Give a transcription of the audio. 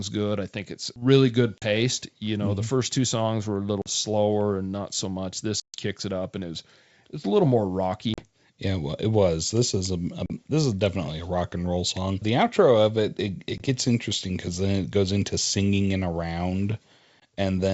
good. I think it's really good paced. You know, mm-hmm. the first two songs were a little slower and not so much. This kicks it up and it was it's a little more rocky. Yeah, well, it was. This is a, a, this is definitely a rock and roll song. The outro of it it, it gets interesting because then it goes into singing and around, and